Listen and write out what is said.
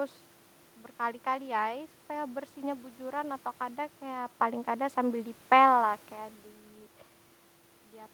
berkali- kali ai supaya bersihnya bujuran. Atau kada kaya paling kada sambil dipel lah. Kaya di- di apa